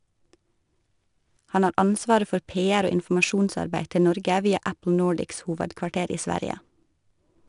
Han har ansvaret for PR- og informasjonsarbeid til Norge via Apple Nordics hovedkvarter i Sverige.